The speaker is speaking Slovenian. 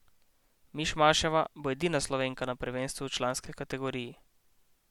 Mišmaševa bo edina Slovenka na prvenstvu v članski kategoriji.